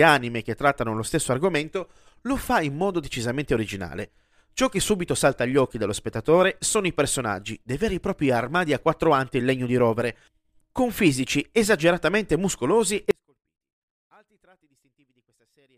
anime che trattano lo stesso argomento, lo fa in modo decisamente originale. Ciò che subito salta agli occhi dello spettatore sono i personaggi, dei veri e propri armadi a quattro ante in legno di rovere, con fisici esageratamente muscolosi e